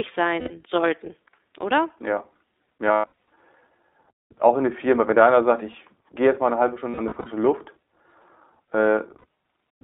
sein sollten, oder? Ja, ja. Auch in der Firma, wenn der einer sagt, ich gehe jetzt mal eine halbe Stunde an die frische Luft, äh,